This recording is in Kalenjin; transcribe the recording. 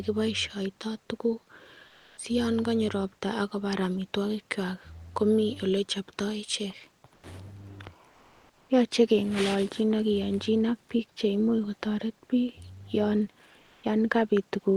kiboishoito tuguk siyon konyo ropta ak kobar amitwogik kwak komi ole choptoi ichek. Yoche ke ng'ololchin ak biik che imuch kotoret biik yan kabit tuguk